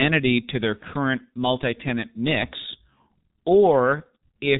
amenity to their current multi-tenant mix or if